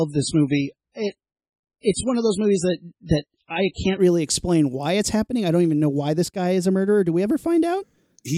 this movie it it's one of those movies that that i can't really explain why it's happening i don't even know why this guy is a murderer do we ever find out he